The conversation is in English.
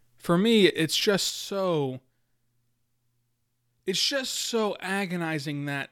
for me, it's just so. It's just so agonizing that